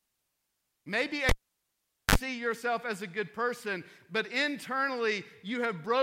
Maybe see yourself as a good person, but internally you have